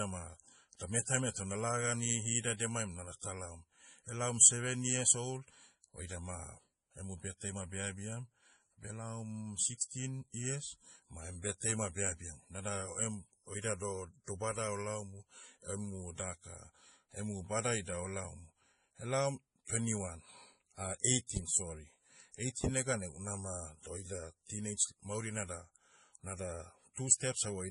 dama, da metairameta na lagani hida demaim nada talaom. Elaom seven years old, oida ma, emu birthday ma beabiam, belaom sixteen years, ma em birthday ma beabiam. Nada oem, oida doh- dobada olaomu, oemu daka, emu bada ida olaomu, elaom tweni wan. eighteen sorry. Eighteen neganai unama, oida, teenage maurina da, nada, two steps away